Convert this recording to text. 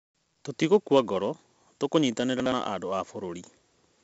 Tũtigũkua ngoro, tũkũnyitanĩra na andũ a bũrũri.